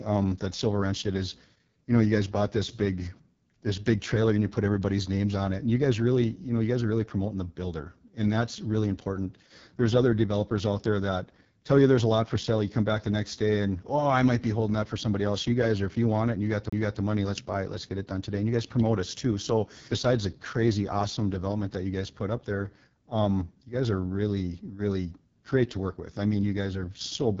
um, that Silver Ranch did is, you know, you guys bought this big, this big trailer and you put everybody's names on it, and you guys really, you know, you guys are really promoting the builder, and that's really important. There's other developers out there that tell you there's a lot for sale. You come back the next day and oh, I might be holding that for somebody else. You guys, or if you want it and you got the money, let's buy it. Let's get it done today. And you guys promote us too. So besides the crazy awesome development that you guys put up there, um, you guys are really, really great to work with. I mean, you guys are so